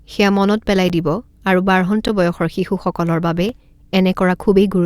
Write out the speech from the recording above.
সেয়া মনত পেলাই দিব আৰু বাঢ়ন্ত বয়সৰ শিশুসকলৰ বাবে এনে কৰা খুবেই